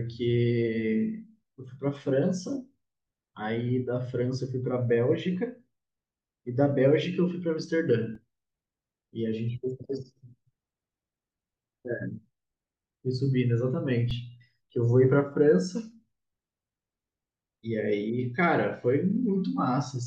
porque eu fui para França, aí da França eu fui para Bélgica e da Bélgica eu fui para Amsterdã. E a gente foi foi subindo exatamente. Que eu vou ir para França e aí, cara, foi muito massa